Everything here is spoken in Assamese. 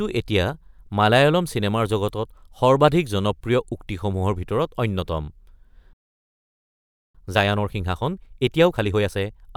এতিয়া মালয়ালম চিনেমাৰ জগতত সৰ্বাধিক জনপ্ৰিয় উক্তিসমূহৰ ভিতৰত অন্যতম- "জায়ানৰ সিংহাসন এতিয়াও খালি হৈ আছে